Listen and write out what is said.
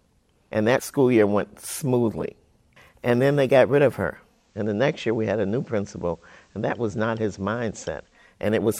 And that school year went smoothly. And then they got rid of her. And the next year we had a new principal, and that was not his mindset. And it was